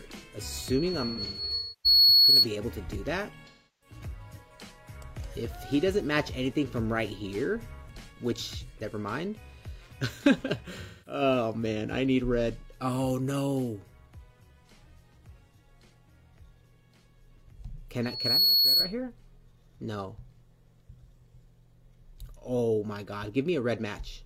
assuming I'm gonna be able to do that. If he doesn't match anything from right here, which, never mind. oh man, I need red. Oh no. Can I can I match red right here? No. Oh my god, give me a red match.